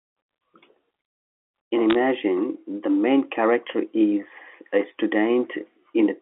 In Imagine, the main character is a student in a